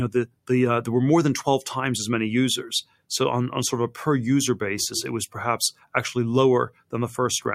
know, the the uh, there were more than 12 times as many users. So on, on sort of a per user basis, it was perhaps actually lower than the first